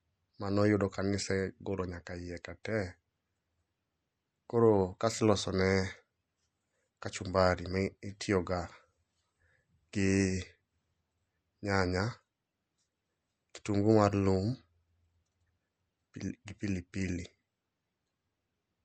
Mano yudo kanisegolo nyaka iye ka tee, koro kas ilosone kachumbari mitiyoga gi nyanya, kitungu mar lum gi pilipili.